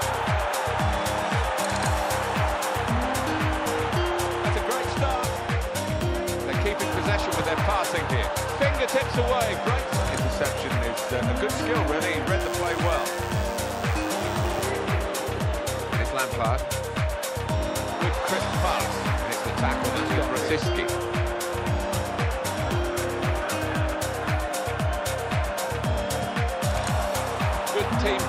They're keeping possession with their passing here. Fingertips away, great interception. Just a, uh, a good skill, really. He read the play well. It's Lampard. Good crisp pass. And it's the tackle that's got Rosicky. team